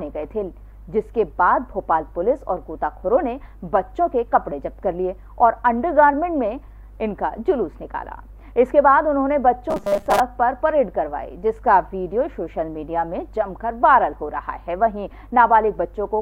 गए थे जिसके बाद भोपाल पुलिस और गोताखोरों ने बच्चों के कपड़े जब्त कर लिए और गार्मेंट में इनका जुलूस निकाला इसके बाद उन्होंने बच्चों से सड़क पर परेड करवाई जिसका वीडियो सोशल मीडिया में जमकर वायरल हो रहा है वहीं नाबालिग बच्चों को